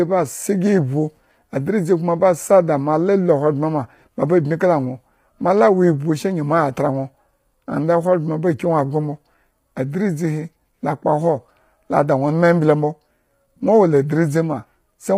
ba se ivbu, adridzi kuma ba da ma la lu ahogbrenma mo bmi kala nwo. mo ala wo ivbu sha nyi atra nwo and then ahogbren ba ki nwo abgo mbo, adridzihi ola kpohwo la da nwo nmo embele mbo. Nwo wo adridzi ma sa